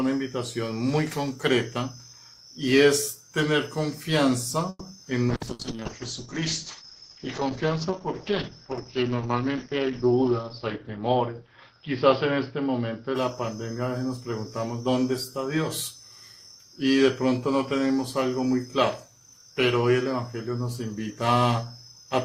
una invitación muy concreta y es tener confianza en nuestro Señor Jesucristo. ¿Y confianza por qué? Porque normalmente hay dudas, hay temores. Quizás en este momento de la pandemia a veces nos preguntamos dónde está Dios y de pronto no tenemos algo muy claro. Pero hoy el Evangelio nos invita a, a